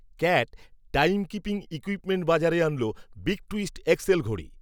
cat, timekeeping equipment বাজারে আনল, big twist, X L ঘড়ি